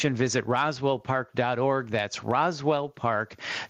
visit roswellpark.org. That's roswellpark.org.